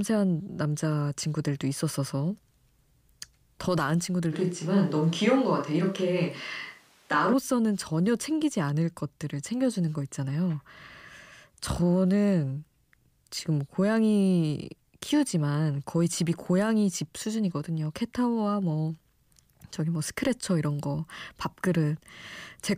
섬세한 남자 친구들도 있었어서 더 나은 친구들도 있지만 너무 귀여운 것 같아요. 이렇게 나로서는 전혀 챙기지 않을 것들을 챙겨주는 거 있잖아요. 저는 지금 뭐 고양이 키우지만 거의 집이 고양이 집 수준이거든요. 캣타워와 뭐 저기 뭐 스크래처 이런 거, 밥그릇. 제